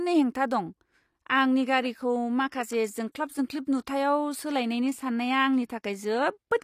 हेंथा दं। आंनि गारिखौ माखासे जोंख्लाब जोंख्लिब नुथायआव सोलायनायनि साननाया आंनि थाखाय जोबोद